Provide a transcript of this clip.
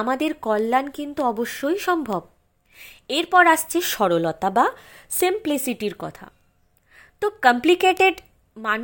আমাদের কল্যাণ কিন্তু অবশ্যই সম্ভব এরপর আসছে সরলতা বা সিম্প্লিসিটির কথা তো কমপ্লিকেটেড